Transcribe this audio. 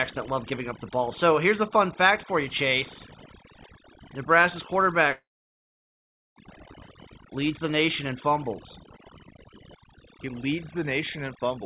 that love giving up the ball. So here's a fun fact for you, Chase. Nebraska's quarterback, leads the nation in fumbles. He leads the nation in